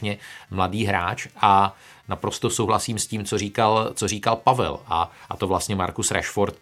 mladý hráč a naprosto souhlasím s tím, co říkal, co říkal Pavel. A, a to vlastně Markus Rashford